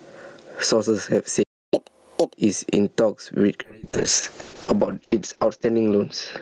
sources have said it is in talks with creditors about its outstanding loans